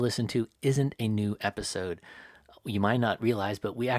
listen to isn't a new episode. You might not realize, but we